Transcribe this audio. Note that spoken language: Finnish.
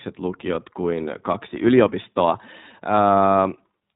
lukiot kuin kaksi yliopistoa. Öö,